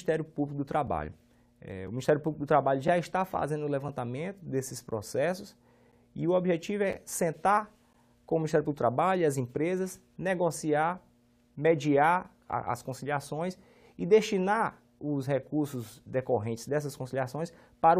Ministério Público do Trabalho. É, o Ministério Público do Trabalho já está fazendo o levantamento desses processos e o objetivo é sentar com o Ministério Público do Trabalho e as empresas, negociar, mediar a, as conciliações e destinar os recursos decorrentes dessas conciliações para